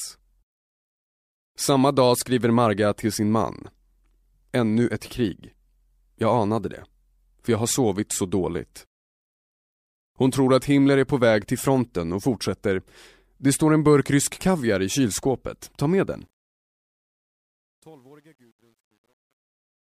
Samma dag skriver Marga till sin man. Ännu ett krig. Jag anade det. För jag har sovit så dåligt. Hon tror att Himmler är på väg till fronten och fortsätter det står en burk rysk kaviar i kylskåpet, ta med den. Tolvåriga Gudrun skriver också ett brev till